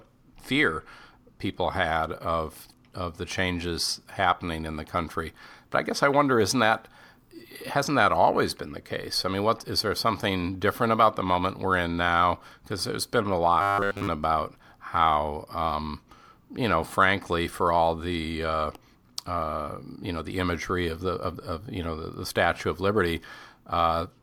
fear people had of of the changes happening in the country but I guess I wonder, isn't that hasn't that always been the case? I mean, what is there something different about the moment we're in now? Because there's been a lot written about how, um, you know, frankly, for all the uh, uh, you know the imagery of the of, of you know the, the, Statue of Liberty, uh,